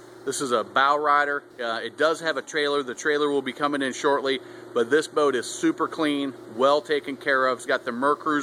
This is a bow rider. Uh, it does have a trailer. The trailer will be coming in shortly, but this boat is super clean, well taken care of. It's got the Mercruiser